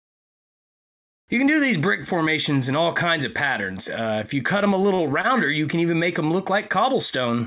You can do these brick formations in all kinds of patterns. Uh, if you cut them a little rounder, you can even make them look like cobblestone.